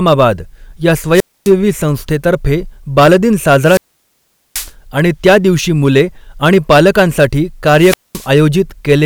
इस्लामाबाद' या स्वयंसेवी संस्थेतर्फे बालदिन साजरा आणि त्या दिवशी मुले आणि पालकांसाठी आयोजित केले